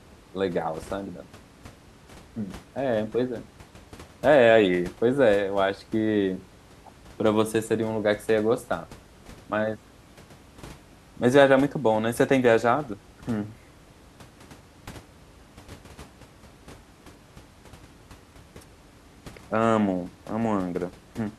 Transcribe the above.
legal, sabe? Hum. É, pois é. É, aí, pois é. Eu acho que pra você seria um lugar que você ia gostar. Mas, mas viajar é muito bom, né? Você tem viajado? Hum. Amo, amo Angra. Hum.